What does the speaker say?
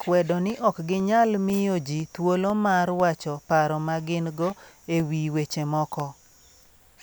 ni ok ginyal miyo ji thuolo mar wacho paro ma gin go e wi weche moko.